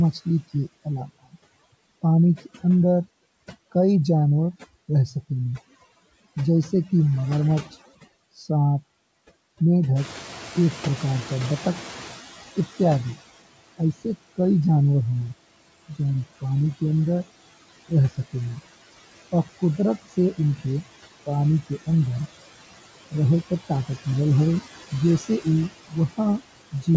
मछली के अलावा पानी के अंदर कई जानवर रह सकेला। जैसे कि मगरमच्छ, सांप, मेढक, एक प्रकार का बत्तख, इत्यादि ऐसे कई जानवर हवा जौन पानी के अंदर रह सकेला और कुदरत से उनके पानी के अंदर रहे का ताकत मिलल हवे जी से ऊ वहाँ